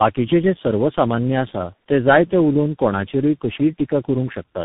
बाकीचें जें सर्वसामान्य आसा, तें जाय तें उलोवन कोणायचेरूय कशीय टिका करूंक शकतात.